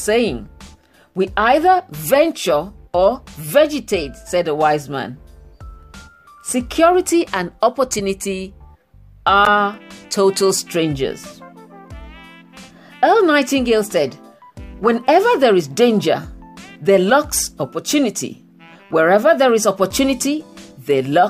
saying. We either venture or vegetate, said the wise man. Security and opportunity are total strangers. Earl Nightingale said, Whenever there is danger, there lurks opportunity. Wherever there is opportunity, there